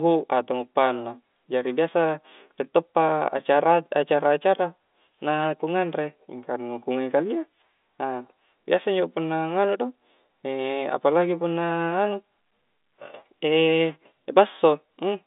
hatang bepanna jari' biasa re' to pa acara-acara', acara-acara' na ku nganre' mingka nu' kungai' kalia' a biasa injo' punna nganu' do e' apalagi punna nganu' e' basso' hm